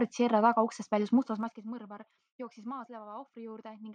Ford Sierra tagauksest väljus mustas maskis mõrvar, jooksis maas lebava ohvri juurde ning